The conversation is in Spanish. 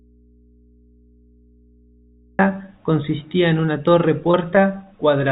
defensa consistía en una torre-puerta cuadrada.